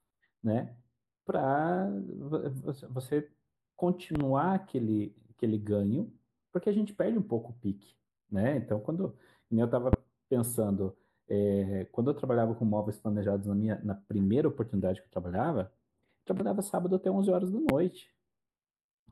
né? Para você continuar aquele, aquele ganho, porque a gente perde um pouco o pique, né? Então, quando que nem eu estava pensando, é, quando eu trabalhava com móveis planejados na minha, na primeira oportunidade que eu trabalhava, eu trabalhava sábado até 11 horas da noite,